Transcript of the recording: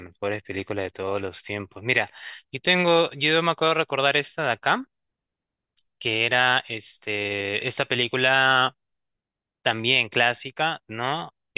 mejores películas de todos los tiempos. Mira, yo tengo, yo me acuerdo de recordar esta de acá. que era este, esta película también clásica, ¿no?